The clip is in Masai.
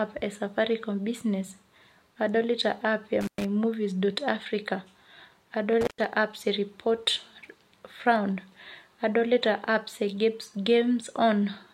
app e Safaricom business adolita app, movie dot Africa adolta app, report found adolita apps, gapes games on